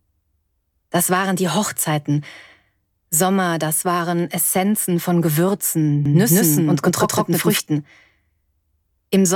Das waren die Hochzeiten. Sommer, das waren Essenzen von Gewürzen, Nüssen und getrockneten Früchten. Im